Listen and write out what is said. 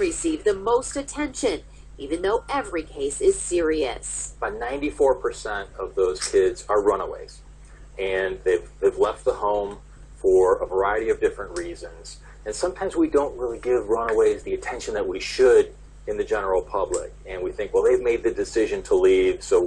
receive the most attention even though every case is serious. About 94% of those kids are runaways, and they've, they've left the home for a variety of different reasons. And sometimes we don't really give runaways the attention that we should in the general public. And we think, well, they've made the decision to leave, so